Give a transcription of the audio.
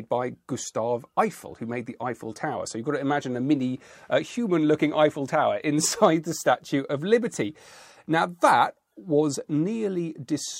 by Gustave Eiffel, who made the Eiffel Tower. So you've got to imagine a mini uh, human looking Eiffel Tower inside the Statue of Liberty. Now, that was nearly